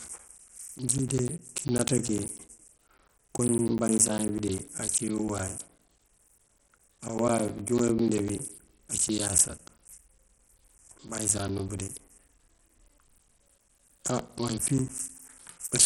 Njí de kí naţa kí koowí banyësani kí pëndee ací uway. Á uway bënjúŋar bíndee ací ayasa banyësanun pëndee. Á mafin